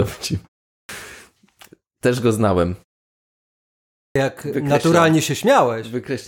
dowcip. Też go znałem. jak Wykreślam. naturalnie się śmiałeś. Wykreślam.